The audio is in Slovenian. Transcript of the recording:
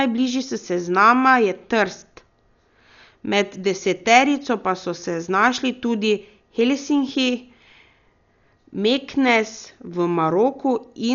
najbližji s seznama je Trst, med deseterico pa so se znašli tudi Helsinki, Meknes v Maroku